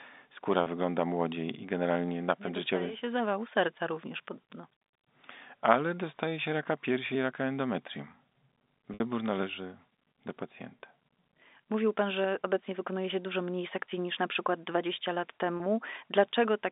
skóra wygląda młodziej i generalnie napęd życiowy. Dostaje się zawału serca również podobno. Ale dostaje się raka piersi i raka endometrium. Wybór należy do pacjenta. Mówił pan, że obecnie wykonuje się dużo mniej sekcji niż na przykład 20 lat temu. Dlaczego tak